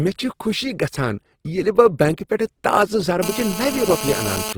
مےٚ چھ خوشی گژھان ییٚلہ بہٕ بنٛکہٕ پیٹھٕ تازٕ ضربہ چہ نوِ رۄپیہ انان چھس۔